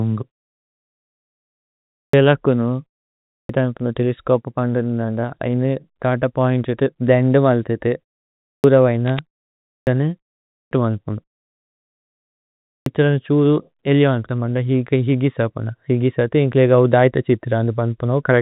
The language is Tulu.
ദുമ്ബു ബേലകുനു തേലേസ്കോപു പന്ദ। ദേന ധര്ത ഐന ധര്ത പോഇന്തേതേ ദേന്ദ। മലതേതേ അഗുര വേന ഛിത്രനേ। മലപുനു ഛിത്രനേ സുരു ഏലിഅ വന്പിത। മന്ദ ഹിഗിസ പന്ന ഹിഗിസ തേ ഏന്ക്ലേഗ ഔ। ധര്ഥ ഛിത്രനേ പന്പുനു